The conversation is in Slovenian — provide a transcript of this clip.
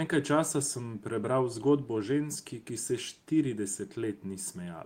nekaj časa sem prebrala zgodbo o ženski, ki se štirideset let ni smejala.